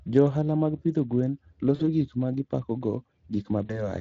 Jo ohala mag pidho gwen loso gik ma gipakogo gik mabeyo